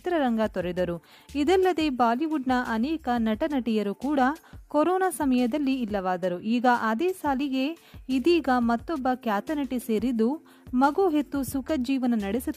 ಚಿತ್ರರಂಗ ತೊರೆದರು ಇದಲ್ಲದೆ ಬಾಲಿವುಡ್ನ ಅನೇಕ ನಟ ನಟಿಯರು ಕೂಡ ಕೊರೋನಾ ಸಮಯದಲ್ಲಿ ಇಲ್ಲವಾದರು ಈಗ ಅದೇ ಸಾಲಿಗೆ ಇದೀಗ ಮತ್ತೊಬ್ಬ ಖ್ಯಾತ ನಟಿ ಸೇರಿದ್ದು ಮಗು ಹೆತ್ತು ಸುಖ ಜೀವನ